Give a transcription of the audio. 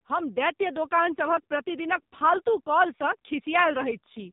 हम दैत्य दोकान सभ क प्रतिदिन क फालतू कॉलसँ खिसाआएल रहैत छी।